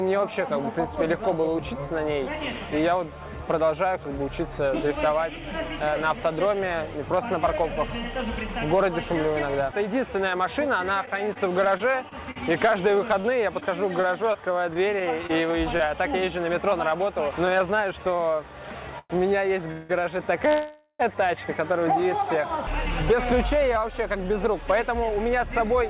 мне вообще, как бы, в принципе, легко было учиться на ней. И я вот продолжаю как бы учиться дрифтовать э, на автодроме и просто на парковках. В городе шумлю иногда. Это единственная машина, она хранится в гараже, и каждые выходные я подхожу к гаражу, открываю двери и выезжаю. А так я езжу на метро на работу, но я знаю, что у меня есть в гараже такая тачка, которая удивит всех. Без ключей я вообще как без рук, поэтому у меня с собой